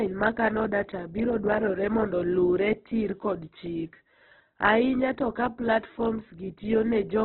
makano data biro dwarore mondo luure tir kod chik, ahinya to ka platforms gi tiyone jok